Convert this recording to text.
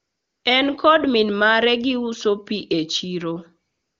en kod min mare giuso pi e chiro